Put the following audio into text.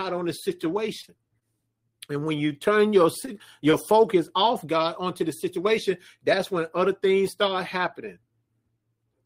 not on the situation. And when you turn your your focus off God onto the situation, that's when other things start happening.